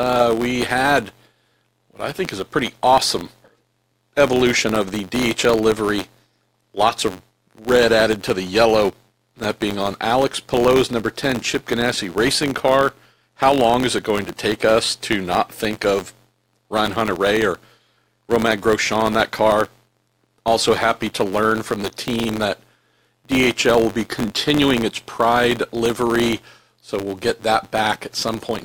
Uh, we had what I think is a pretty awesome evolution of the DHL livery. Lots of red added to the yellow that being on Alex Palou's, number 10, Chip Ganassi racing car. How long is it going to take us to not think of Ryan Hunter-Reay or Romain Grosjean, that car? Also happy to learn from the team that DHL will be continuing its Pride livery. So we'll get that back at some point